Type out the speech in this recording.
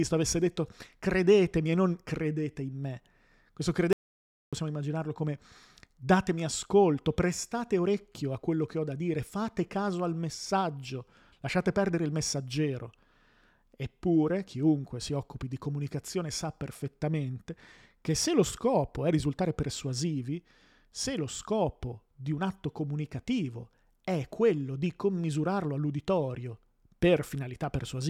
avesse detto credetemi e non credete in me, questo credetemi possiamo immaginarlo come datemi ascolto, prestate orecchio a quello che ho da dire, fate caso al messaggio, lasciate perdere il messaggero. Eppure chiunque si occupi di comunicazione sa perfettamente che se lo scopo è risultare persuasivi, se lo scopo di un atto comunicativo è quello di commisurarlo all'uditorio per finalità persuasive